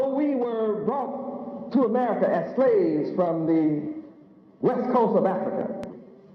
we were brought to America as slaves from the west coast of Africa,